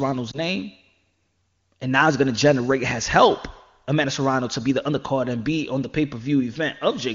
Serrano's name, and now it's going to generate, has help Amanda Serrano to be the undercard and be on the pay per view event of Jake